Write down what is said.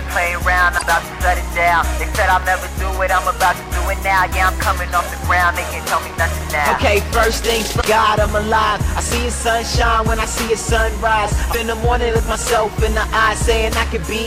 ain't playing around, about to shut it down. They said I'll never do it, I'm about to do it now. Yeah, I'm coming off the ground, they can't tell me nothing now. Okay, first things God I'm alive. I see a sunshine when I see a sunrise. in the morning, look myself in the eye, saying I could be